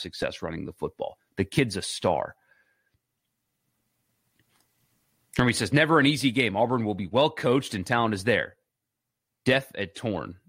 success running the football the kid's a star Jeremy says, never an easy game. Auburn will be well coached and talent is there. Death at torn.